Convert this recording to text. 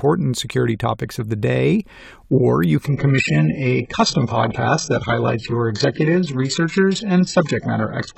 important security topics of the day. Or you can commission a custom podcast that highlights your executives, researchers, and subject matter